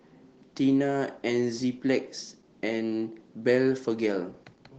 Tena Enzyplex and Blephagel